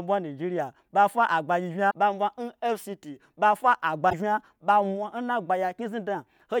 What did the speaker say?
mwa n nijiriya, ɓa fwa a gbagyi vnya ɓa mwa n fct,ɓa fwa a gbagyi vnya ɓa mwa n na agbagyia knyi znudna ho